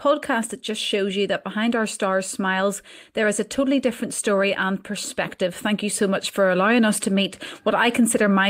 podcast. It just shows you that behind our stars' smiles, there is a totally different story and perspective. Thank you so much for allowing us to meet what I consider my